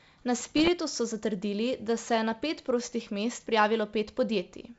Na Spiritu so zatrdili, da se je na pet prostih mest prijavilo pet podjetij.